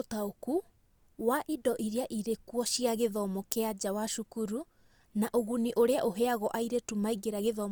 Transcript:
ũtaũkũ wa indo iria irĩ kuo cia gĩthomo gĩa nja wa cukuru na ũguni ũrĩa ũheagwo airĩtu maingĩra gĩthomo-inĩ